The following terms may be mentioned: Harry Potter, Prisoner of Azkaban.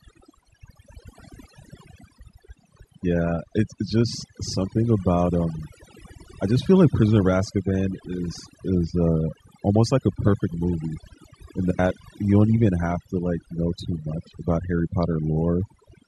Yeah, it's it's just something about um I just feel like Prisoner of Azkaban is is uh almost like a perfect movie in that you don't even have to like know too much about Harry Potter lore